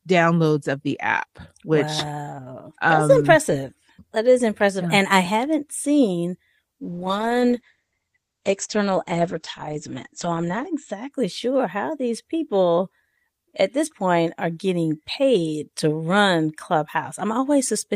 downloads of the app, which wow. that's um, impressive. That is impressive. Yeah. And I haven't seen one external advertisement. So I'm not exactly sure how these people at this point are getting paid to run Clubhouse. I'm always suspicious